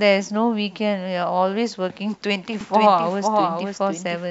there's no weekend we are always working twenty four hours twenty four seven